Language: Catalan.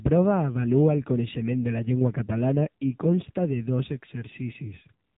prova avalua el coneixement de la llengua catalana i consta de dos exercicis.